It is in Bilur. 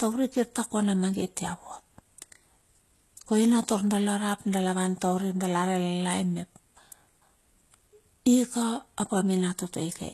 tauri, kir ta ko na magit ia vot. Koina taur dala rap dala van taur i, ap dala relelai mep, ieka ap a minatoto i ke,